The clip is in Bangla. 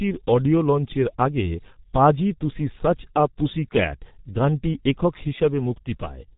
অডিও লঞ্চের আগে "Paaji tussi such a pussycat" গানটি একক হিসেবে মুক্তি পায়।